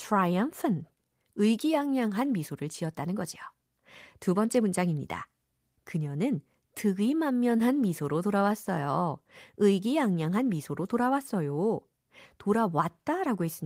triumphant, 의기양양한 미소를 지었다는 거죠. 두 번째 문장입니다. 그녀는 득의만면한 미소로 돌아왔어요. 의기양양한 미소로 돌아왔어요. 돌아왔다라고